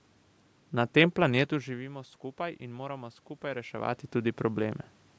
Na tem planetu živimo skupaj in moramo skupaj reševati tudi probleme.